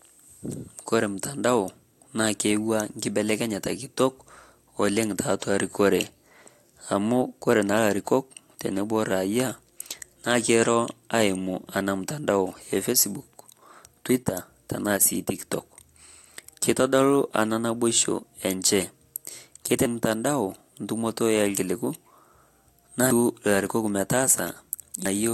Ore mtandao naa eewua nkibelekenyata kitok, oleng' tiatua erikore amu ore naa larikok tenebo raayia, naa kiro eimu ena mtandao e Facebook ,Twitter tenaa sii TikTok kitodolu ena naboisho enje keya temtandao entumoto oo kiliku, naa ilarikok metaasa nayieu